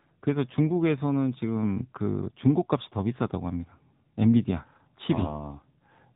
그래서 중국에서는 지금 그중고 값이 더 비싸다고 합니다. 엔비디아 칩이. 아.